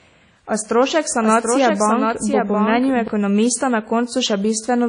A, strošek sanacije bank bo po mnenju ekonomista na koncu še bistveno